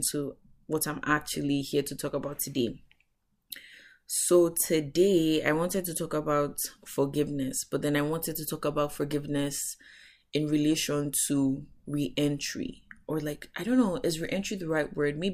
into what i'm actually here to talk about today so today i wanted to talk about forgiveness but then i wanted to talk about forgiveness in relation to re-entry or like i don't know is re-entry the right word